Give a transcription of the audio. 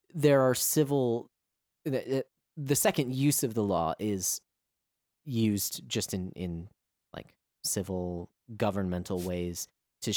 there are civil. The, the second use of the law is used just in in like civil governmental ways to